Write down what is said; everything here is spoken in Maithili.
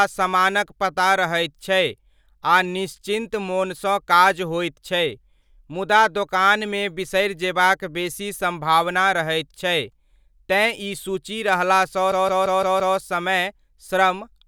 समानक पता रहैत छै आ निश्चिन्त मोनसँ काज होइत छै, मुदा दोकानमे बिसरि जेबाक बेसी सम्भावना रहैत छै, तेँ ई सूची रहला सऽ समय, श्रम आ